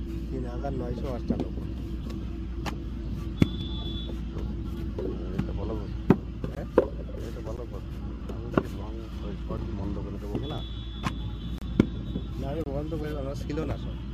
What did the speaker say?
তিন হাজার নয়শো অষ্টানব্বই হ্যাঁ? বন্ধ করে দেবো কিনা না আমি বন্ধ করে আমার না সব